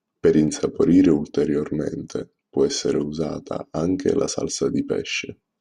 Per insaporire ulteriormente può essere usata anche la salsa di pesce.